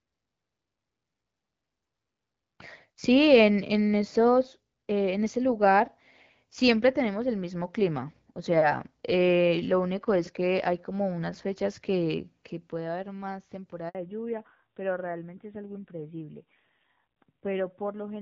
Sí, en, en esos, eh, en ese lugar. Siempre tenemos el mismo clima, o sea, eh, lo único es que hay como unas fechas que, que puede haber más temporada de lluvia, pero realmente es algo impredecible. Pero por lo